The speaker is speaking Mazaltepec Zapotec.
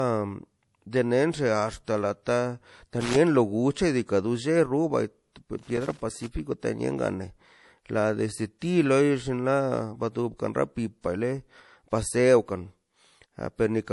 karax lo ba blixi paseo kan a pena ka